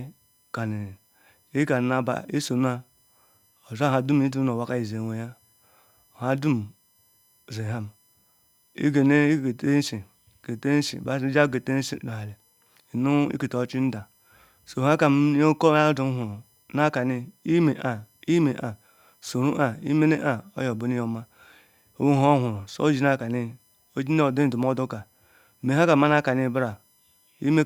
kanini, ika nunabaa, isunu odia nhe dum itorum nu owaka izi ne ewaanya, nha dum ham. Igele, igele nshi, gete nshi bazi bua gete nshi nu ali inu iketa ochi ndanyi, so nha kam yu okebadu hurum na kan ime agha ime agha suru agha imene aghɛ oyoburuye oma oweruehiowhurum sunu oji nakani, oji nu oduyi ndumo dum ka, nu ehika maa nakani nbram imekalu